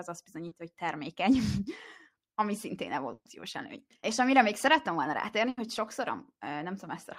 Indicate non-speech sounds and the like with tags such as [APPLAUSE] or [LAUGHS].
az azt bizonyítja, hogy termékeny, [LAUGHS] ami szintén evolúciós előny. És amire még szerettem volna rátérni, hogy sokszor, nem tudom, ezt